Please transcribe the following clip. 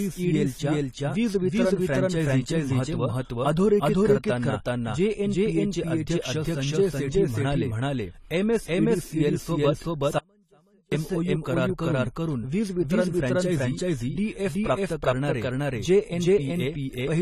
एमएसईडीसीएलच्या वीज वितरण फ्रँचायझीचे महत्त्व अधोरेखित करताना जेएनपीएचे अध्यक्ष संजय सेठी म्हणाले, एमएसईडीसीएलसोबत एमओयू करार करून वीज वितरण फ्रँचायझी डीएफ प्राप्त करणारे जेएनपीए